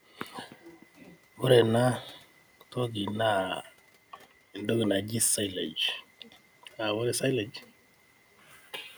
ore ena toki naa entoki naji silage naa ore silage